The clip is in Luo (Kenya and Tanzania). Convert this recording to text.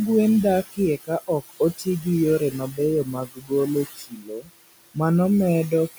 gwen dakie ka ok oti gi yore mabeyo mag golo chilo, mano medo